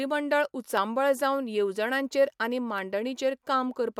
मंत्रीमंडळ उचांबळ जावन येवजणांचेर आनी मांडणींचेर काम करपाक